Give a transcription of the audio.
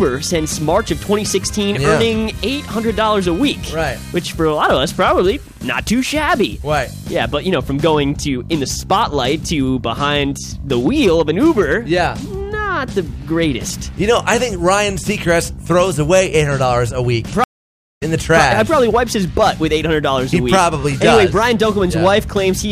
Uber since March of 2016, yeah. earning $800 a week. Right. Which for a lot of us probably not too shabby. Right. Yeah, but you know, from going to in the spotlight to behind the wheel of an Uber. Yeah. Not the greatest. You know, I think Ryan Seacrest throws away $800 a week. Probably. in the trash. I uh, probably wipes his butt with $800 a he week. He probably does. Anyway, Brian Dunkleman's yeah. wife claims he's